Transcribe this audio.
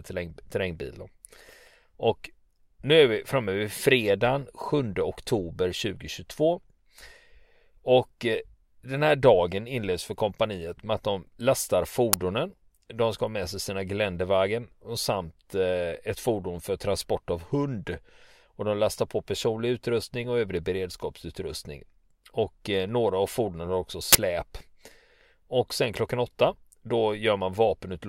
terräng, terrängbil. Då. Och nu är vi framme vid fredagen 7 oktober 2022. Och eh, den här dagen inleds för kompaniet med att de lastar fordonen. De ska ha med sig sina Geländewagen och samt eh, ett fordon för transport av hund. Och de lastar på personlig utrustning och övrig beredskapsutrustning. Och eh, några av fordonen har också släp. Och sen klockan åtta, då gör man vapenutlåsning